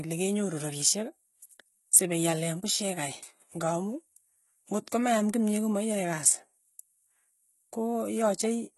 ile kenyoru rapishek sipiale pushek kai, ng'amu ng'ot ko me aam kimyee komaiyae kasi, ko yoche